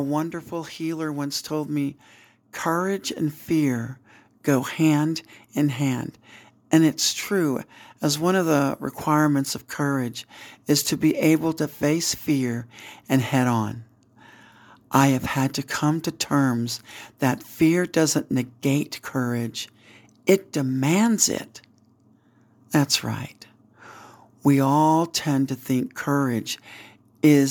wonderful healer once told me, courage and fear go hand in hand. And it's true, as one of the requirements of courage is to be able to face fear and head on. I have had to come to terms that fear doesn't negate courage. It demands it. That's right. We all tend to think courage is